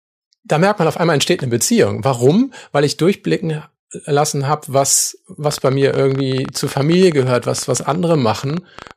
da merkt man auf einmal entsteht eine Beziehung. Warum? Weil ich durchblicken lassen habe, was, was bei mir irgendwie zur Familie gehört, was, was andere machen,